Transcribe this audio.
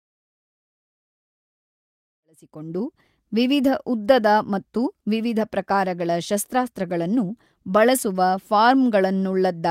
ಒಂದು ಅಥವಾ ಎರಡು ಕೈಗಳನ್ನು ಬಳಸಿಕೊಂಡು ವಿವಿಧ ಉದ್ದದ ಮತ್ತು ವಿವಿಧ ಪ್ರಕಾರಗಳ ಶಸ್ತ್ರಾಸ್ತ್ರಗಳನ್ನು ಬಳಸುವ ಫಾರ್ಮ್‌ಗಳನ್ನುಳ್ಳದ್ದಾಗಿರುತ್ತವೆ.